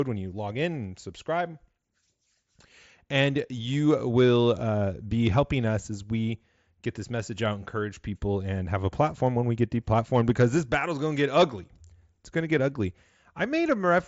when you log in and subscribe. And you will uh, be helping us as we get this message out, encourage people, and have a platform when we get deplatformed because this battle's going to get ugly. It's going to get ugly. I made a reference